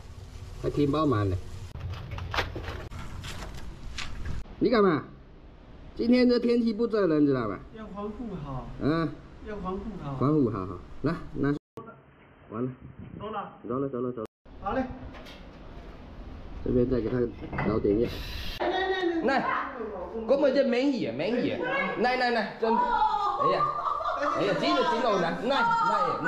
还挺饱满的。你干嘛？今天的天气不正，人，知道吧？要防护好。嗯，要防护好。防护好好，来拿下去，完了。走了，走了，走了，走了。好嘞。这边再给他搞点液。来来来，哥们这没女，啊，没戏啊！来来来，真，哎呀，哎呀，知道知道的，来来